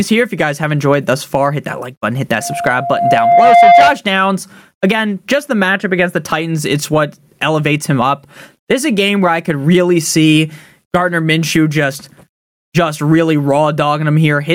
here. If you guys have enjoyed thus far, hit that like button, hit that subscribe button down below. So Josh Downs, again, just the matchup against the Titans, it's what elevates him up. This is a game where I could really see Gardner Minshew just just really raw dogging him here, hitting